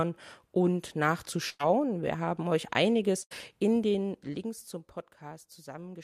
und nachzuschauen. Wir haben euch einiges in den Links zum Podcast zusammengestellt.